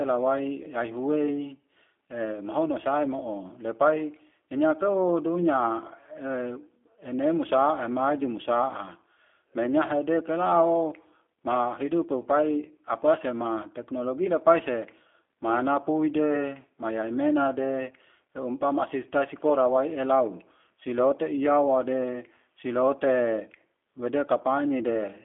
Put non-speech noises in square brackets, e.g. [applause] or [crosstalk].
wai yaiy huwei, [hesitation] mahono esai mo'o lepai enyakeo dunya [hesitation] enemusa'e mau jumusa'e mmenyahede kelahao ma hidupu upai akuase ma teknologi lepaise mahanapuide, mayahimende, eumpama sitasi sekora waielau, silote iyawade, silote wede kapanyede